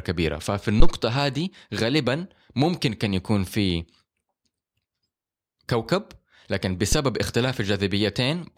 كبيره ففي النقطه هذه غالبا ممكن كان يكون في كوكب لكن بسبب اختلاف الجاذبيتين